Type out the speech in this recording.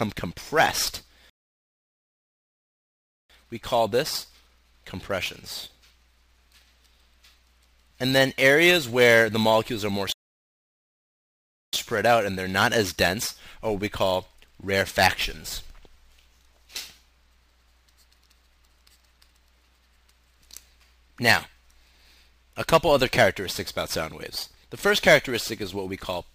compressed, we call this compressions. And then areas where the molecules are more spread out and they're not as dense are what we call rarefactions. Now, a couple other characteristics about sound waves. The first characteristic is what we call